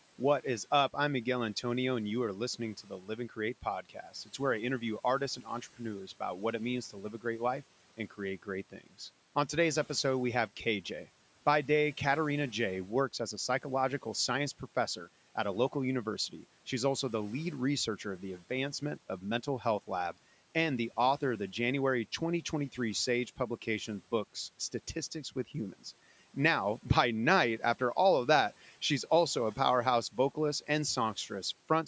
What is up? I'm Miguel Antonio, and you are listening to the Live and Create podcast. It's where I interview artists and entrepreneurs about what it means to live a great life and create great things. On today's episode, we have KJ. By day, Katerina Jae works as a psychological science professor at a local university. She's also the lead researcher of the Advancement of Mental Health Lab and the author of the January 2023 Sage Publications books, Statistics with Humans. Now, by night, after all of that, she's also a powerhouse vocalist and songstress, fronts